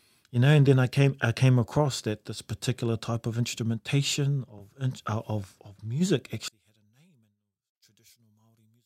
you know, and then I came I came across that this particular type of instrumentation of uh, of, of music actually had a name and traditional Maori